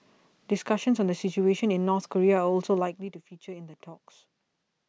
discussions on the situation in North Korea are also likely to feature in the talks